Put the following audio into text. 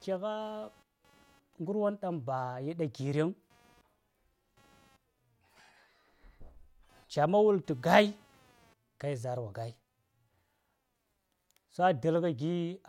kigha ngarwon ɗaŋ yi ɗa giriŋ, ca man wul-gh tu gai, ka yel zar wo gai. To a dul gi a